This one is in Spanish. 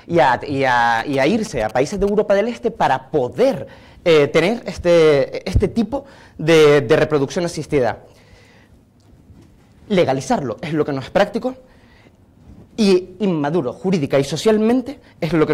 y a, irse a países de Europa del Este para poder eh, tener este, este tipo de reproducción asistida. Legalizarlo es lo que no es práctico y inmaduro jurídica y socialmente es lo que